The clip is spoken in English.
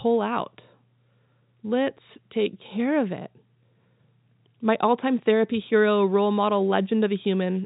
pull out? Let's take care of it. My all time therapy hero, role model, legend of a human,